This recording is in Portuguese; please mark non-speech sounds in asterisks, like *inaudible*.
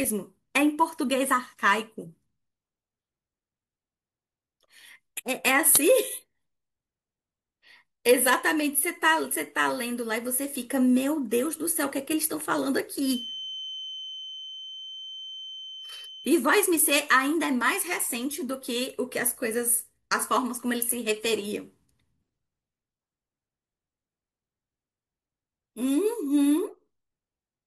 é em português arcaico. É, é assim? *laughs* Exatamente. Você tá, você tá lendo lá e você fica, meu Deus do céu, o que é que eles estão falando aqui? E voz-me ser ainda é mais recente do que o que as coisas, as formas como eles se referiam. Uhum,